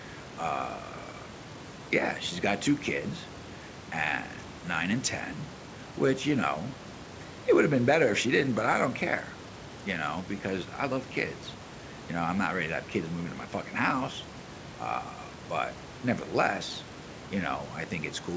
Uh, yeah, she's got two kids, and nine and 10, which, you know, it would have been better if she didn't, but I don't care, you know, because I love kids. You know, I'm not ready to have kids moving into my fucking house. Uh, but nevertheless, you know, I think it's cool.